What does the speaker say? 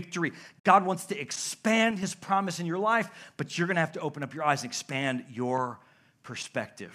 victory. God wants to expand his promise in your life, but you're going to have to open up your eyes and expand your perspective.